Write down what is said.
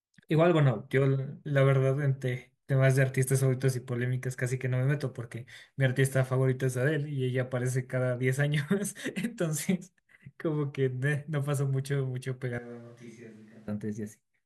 Igual, bueno, yo la la verdad en te- temas de artistas favoritos y polémicas casi que no me meto porque mi artista favorito es Adele y ella aparece cada 10 años, entonces como que ne- no pasó mucho, mucho pegado a noticias de cantantes y así.